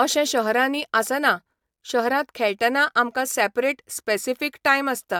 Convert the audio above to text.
अशें शहरांनी आसना शहरांत खेळटना आमकां सॅपरेट स्पेसिफीक टायम आसता.